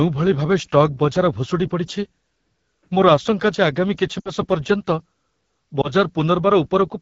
ଯେଉଁଭଳି ଭାବେ ଷ୍ଟକ୍ ବଜାର ଭୁଶୁଡ଼ି ପଡ଼ିଛି, ମୋର ଆଶଙ୍କା ଯେ ଆଗାମୀ କିଛି ମାସ ପର୍ଯ୍ୟନ୍ତ ବଜାର ପୁନର୍ବାର ଉପରକୁ